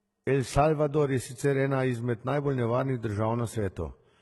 El Salvador je sicer ena izmed najbolj nevarnih držav na svetu.